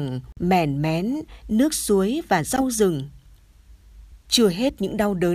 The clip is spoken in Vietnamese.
mèn mén, nước suối và rau rừng. Chưa hết những đau đớn